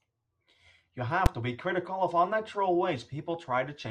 You have to be critical of unnatural ways people try to change